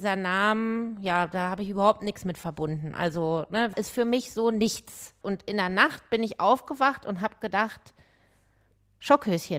dieser Namen, ja, da habe ich überhaupt nichts mit verbunden. Also ne, ist für mich so nichts. Und in der Nacht bin ich aufgewacht und habe gedacht, Schockhöschen